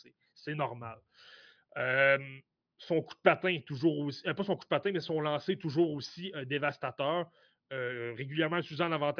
c'est, normal. Euh, son coup de patin, toujours aussi, euh, pas son coup de patin, mais son lancer, toujours aussi dévastateur. Euh, régulièrement sous l'avantage avantage